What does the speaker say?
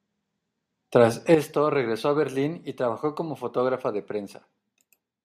Tras esto regresó a Berlín y trabajó como fotógrafa de prensa.